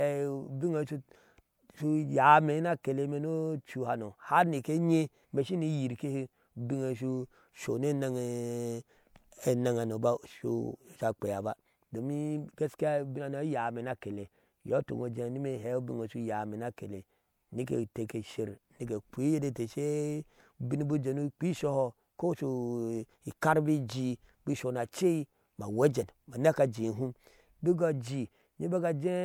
ahei ubiye iye shu yame ni akeleme ni ocuhano har nik enyee ime shinin yirkike ubin eiyi shu sho ni enɛyhano ba sha kpea ba, domin gaskiya ubinhano uyame ni akele inyɔ ituk ni imee inhɛɛ ubin eye shu uyame ni akele nike inte ke sher nike kpea iyedete she ubin bik ujee ni ukpea isɔhɔ ko shi ikar bi ijii bik isho ni acei ke egwee ajen ma neke ajeei hum bik ajii inyime bak ajɛɛ.